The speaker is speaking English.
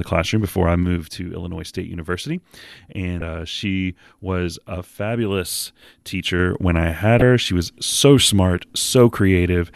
classroom before I moved to Illinois State University. And uh, she was a fabulous teacher when I had her. She was so smart, so creative,